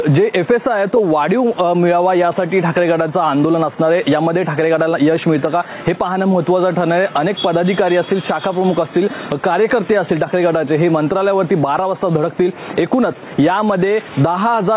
जे एफ आहे तो वाढीव मिळावा यासाठी ठाकरे गटाचं आंदोलन असणार आहे यामध्ये ठाकरे गटाला यश मिळतं का हे पाहणं महत्वाचं ठरणार आहे अनेक पदाधिकारी असतील शाखा प्रमुख असतील कार्यकर्ते असतील ठाकरे गटाचे हे मंत्रालयावरती बारा वाजता धडकतील एकूणच यामध्ये दहा हजार